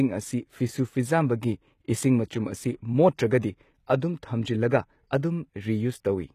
ꯑꯁꯤ ꯐꯤꯁꯨ ꯐꯤꯖꯥꯝꯕꯒꯤ ꯏꯁꯤꯡ ꯃꯆꯨꯝ ꯑꯁꯤ ꯃꯣꯠꯇ꯭ꯔꯒꯗꯤ ꯑꯗꯨꯝ ꯊꯝꯖꯤꯜꯂꯒ ꯑꯗꯨꯝ ꯔꯤꯌꯨꯁ ꯇꯧꯋꯤ꯫